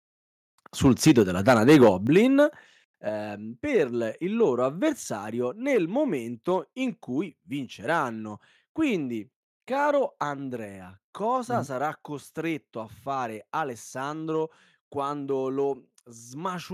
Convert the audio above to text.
sul sito della Dana dei Goblin ehm, per il loro avversario nel momento in cui vinceranno. Quindi, caro Andrea, cosa mm. sarà costretto a fare Alessandro quando lo